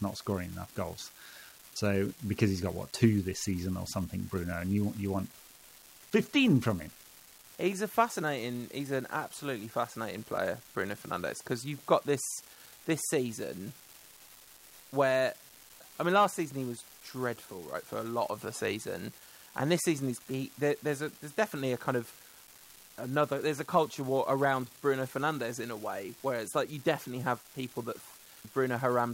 not scoring enough goals. So because he's got what, two this season or something, Bruno, and you you want fifteen from him. He's a fascinating he's an absolutely fascinating player, Bruno Fernandes, because you've got this this season where I mean, last season he was dreadful, right, for a lot of the season, and this season he's he, there, there's a there's definitely a kind of another there's a culture war around Bruno Fernandes in a way where it's like you definitely have people that Bruno Haramdes